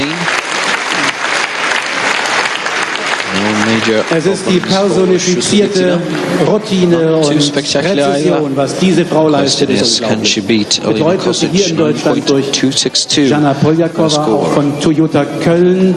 Es ist die personifizierte Routine und Präzision, was diese Frau leistet, ist unglaublich. Bedeutet hier in Deutschland durch Jana Poljakova, von Toyota Köln,